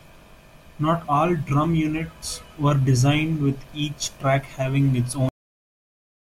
Not all drum units were designed with each track having its own